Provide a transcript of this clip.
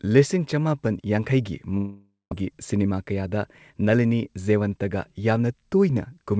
ꯂꯤꯁꯤꯡ ꯆꯃꯥꯄꯟ ꯌꯥꯡꯈꯩꯒꯤ ꯃꯇꯝꯒꯤ ꯁꯤꯅꯦꯃꯥ ꯀꯌꯥꯗ ꯅꯂꯤꯅꯤ ꯖꯦꯋꯟꯇꯒ ꯌꯥꯝꯅ ꯇꯣꯢꯅ